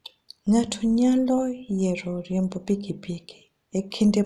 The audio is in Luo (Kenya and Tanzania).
Ng'ato nyalo yiero riembo pikipiki e kinde